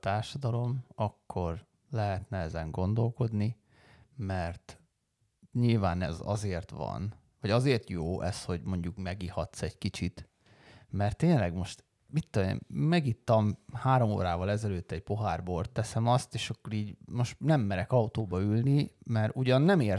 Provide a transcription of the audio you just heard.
társadalom, akkor lehetne ezen gondolkodni, mert nyilván ez azért van, hogy azért jó ez, hogy mondjuk megihatsz egy kicsit, mert tényleg most mit tudom, megittam három órával ezelőtt egy pohár bort, teszem azt, és akkor így most nem merek autóba ülni, mert ugyan nem